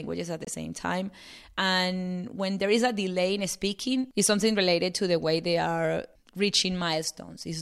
languages at the same time. And when there is a delay in speaking, it's something related to the way they are reaching milestones. It's